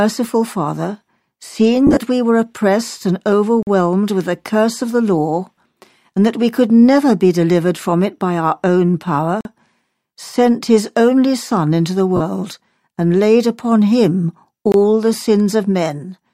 merciful Father, seeing that we were oppressed and overwhelmed with the curse of the law, and that we could never be delivered from it by our own power, sent his only Son into the world, and laid upon him all the sins of men,